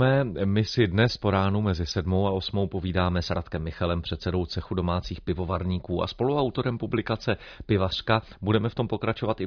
My si dnes po ránu mezi sedmou a osmou povídáme s Radkem Michalem, předsedou cechu domácích pivovarníků a spoluautorem publikace Pivařka. Budeme v tom pokračovat i